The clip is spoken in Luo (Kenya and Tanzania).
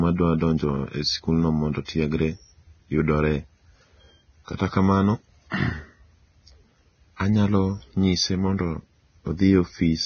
dwadonjo e sikulno mondo otiegre yudore. Kata kamano, anyalo nyise mondo odhi e ofis,